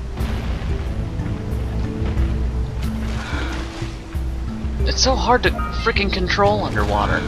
It's so hard to freaking control underwater.